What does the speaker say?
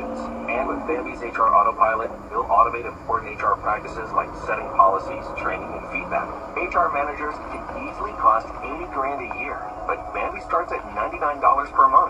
And with Bambee's HR Autopilot, you'll automate important HR practices like setting policies, training, and feedback. HR managers can easily cost 80 grand a year, but Bambee starts at $99 per month.